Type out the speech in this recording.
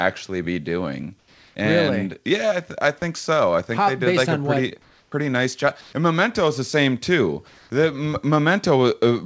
actually be doing. And really? yeah, I, th- I, think so. I think they did like a pretty what? pretty nice job. And Memento is the same too. The M- Memento uh,